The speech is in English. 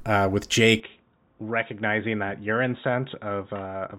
uh, with Jake recognizing that urine scent of uh, of